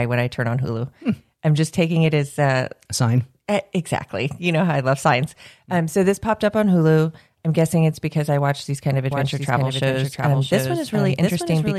when I turn on Hulu. Hmm. I'm just taking it as a sign Eh, exactly. You know how I love science. Um, so this popped up on Hulu. I'm guessing it's because I watch these kind of adventure travel shows. Um, this one is really interesting